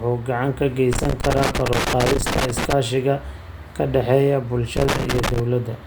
wuxuu gacan ka geysan karaa kor u qaadista iskaashiga ka dhexeeya bulshada iyo dawladda.